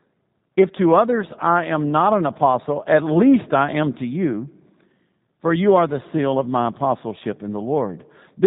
If to others I am not an apostle, at least I am to you, for you are the seal of my apostleship in the Lord.